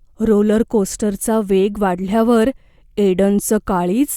roller कोस्टरचा वेग वाढल्यावर एडनचं काळीज